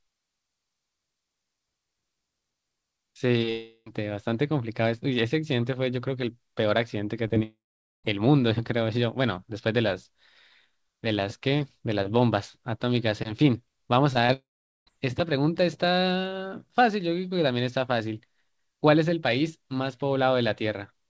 Sí, bastante, bastante complicado. Es- uy, ese accidente fue, yo creo que el peor accidente que ha tenido el mundo, yo creo yo. Bueno, después de las, de las que, de las bombas atómicas. En fin, vamos a ver. Esta pregunta está fácil, yo creo que también está fácil. ¿Cuál es el país más poblado de la Tierra?